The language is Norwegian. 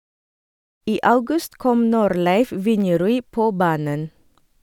I august kom Norleiv Vinjerui på banen.